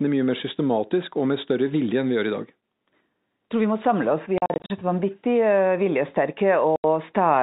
mye mer systematisk og med større vilje enn vi gjør i dag. Jeg tror vi må samle oss. Vi er rett og slett vanvittig eh, viljesterke og stae